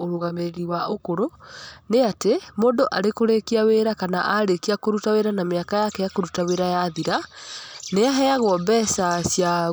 ũrũgamĩrĩri wa ũkũrũ nĩ atĩ, mũndũ arĩ kũrĩkia wĩra kana arĩkia kũruta wĩra na mĩaka yake yakũruta wĩra yathira, nĩ aheagwo mbeca cia